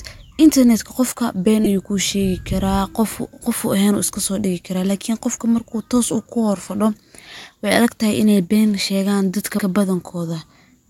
internet ka qofka been ayuu kuu shegi karaa ,ee qof uu eheen ayuu iskasoo dhigi karaa lakin marka uu qofka toos kuu hor fadho weey adagteh in ay been shegaan dadka badankooda